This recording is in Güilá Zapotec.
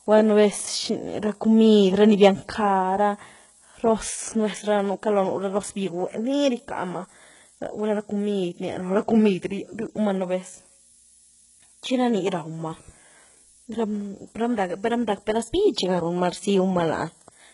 gula nubéz xi ra cumid ra ni biánca, gula rroz, gula nubéz ranú caló nu ra rroz bihúé, ni ricamaa, gula ra cumid nyá, gula lo ra cumid ryumaa nubéz chi raní raumaa, ra mdag'e per ra mdag pedaz bichiga runmaa, rzieumaa lan